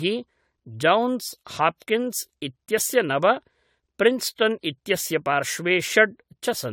Johns Hopkins इत्यस्य नव, Princeton इत्यस्य पार्श्वे षड् च